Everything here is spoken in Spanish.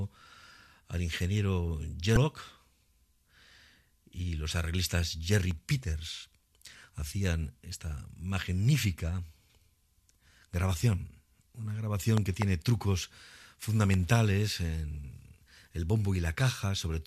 al ingeniero Jerry Block y los arreglistas Jerry Peters. Hacían esta magnífica grabación, una grabación que tiene trucos fundamentales en el bombo y la caja, sobre